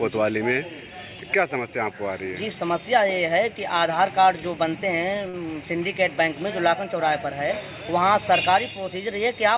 कोतवाली में क्या समस्या आपको आ रही है जी समस्या ये है कि आधार कार्ड जो बनते हैं सिंडिकेट बैंक में जो लाखन चौराहे पर है वहाँ सरकारी प्रोसीजर ये कि आप